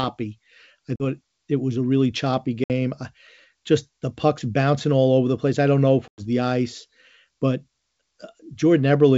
choppy. I thought it was a really choppy game. I, uh, just the pucks bouncing all over the place. I don't know if it the ice, but uh, Jordan Eberle,